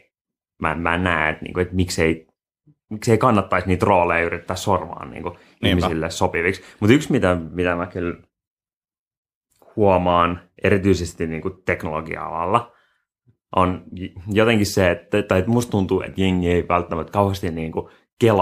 mä, mä näen, että niinku, et miksei miksei kannattaisi niitä rooleja yrittää sormaan niin kuin ihmisille sopiviksi. Mutta yksi, mitä, mitä mä kyllä huomaan, erityisesti niin kuin teknologia-alalla, on jotenkin se, että, tai että musta tuntuu, että jengi ei välttämättä kauheasti niin kuin